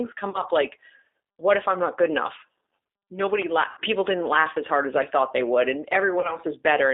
come up like, what if I'm not good enough? Nobody, la- people didn't laugh as hard as I thought they would, and everyone else is better.